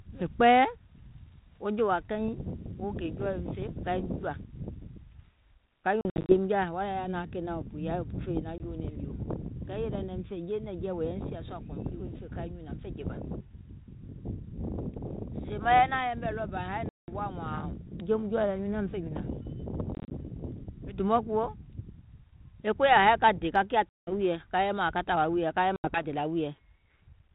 kpɛɛyɛ̀, wo jòwȧ kɛnyiìŋ woo gè jɔɔɛ̀ woim fè kaiŋ jùȧ, ka nyùnȧŋ jeim jaȧ wheather è yaȧ naȧŋ kènaiŋ bù yaȧ bù fè è naŋ jòò nɛ̀ɛ̀ŋ miìŋ, kɛɛ yèlɛ naim fè jeiŋ nɛ̀ŋjeɛ̀, wò yȧa nìŋ sìȧ sùȧ complete kaiŋ nyùnȧŋ miŋ fè jè bȧ gbiŋ, sèè maŋ yɛi naȧŋ yɛmɛ̀ ɗɔɔbȧ è haì wò woȧ wȧȧŋ, jeum jɔɔɛ̀ lɛɛ̀ nyunȧŋ, miŋ fè nyùnȧŋ, e dùùm mɔɛ kuwo, e koya haì ka dè ka kiȧ wùìyèɛ, ka yɛi mȧȧŋ ka tȧwȧ wùìyèɛ, ka yɛi dèlȧ wùìyèɛ,